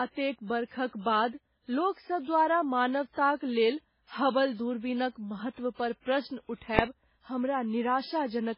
एतेक वर्षक बाद लोकसभ द्वारा मानवताक लेल हबल दूरबीनक महत्व पर प्रश्न उठाएब हमरा निराशाजनक